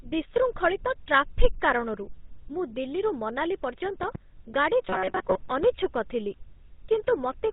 ବିଶୃଙ୍ଖଳିତ ଟ୍ରାଫିକ୍ କାରଣରୁ ମୁଁ ଦିଲ୍ଲୀରୁ ମନାଲି ପର୍ଯ୍ୟନ୍ତ ଗାଡ଼ି ଚଳାଇବାକୁ ଅନିଚ୍ଛୁକ ଥିଲି, କିନ୍ତୁ ମୋତେ